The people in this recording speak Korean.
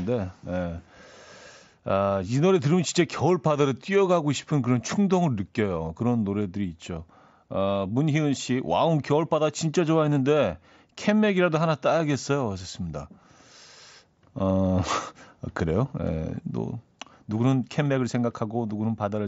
노래인데, 에. 아, 이 노래 들으면 진짜 겨울바다로 뛰어가고 싶은 그런 충동을 느껴요. 그런 노래들이 있죠. 어, 문희은 씨, 와우, 겨울바다 진짜 좋아했는데, 캔맥이라도 하나 따야겠어요. 하셨습니다. 어, 그래요? 예, 또, 누구는 캔맥을 생각하고 누구는 바다를